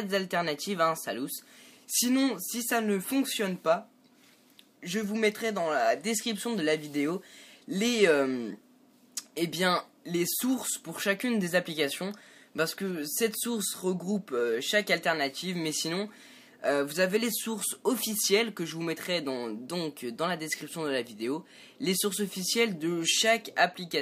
alternatives à un Sinon, si ça ne fonctionne pas, je vous mettrai dans la description de la vidéo les euh, eh bien les sources pour chacune des applications parce que cette source regroupe euh, chaque alternative, mais sinon, euh, vous avez les sources officielles que je vous mettrai dans, donc dans la description de la vidéo, les sources officielles de chaque application.